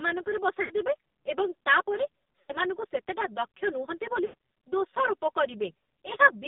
ଜାଗାମାନଙ୍କରେ ବସାଇଦେବେ ଏବଂ ତା'ପରେ ସେମାନଙ୍କୁ ସେତେଟା ଦକ୍ଷ ନୁହଁନ୍ତି ବୋଲି ଦୋଷାରୋପ କରିବେ, ଏହା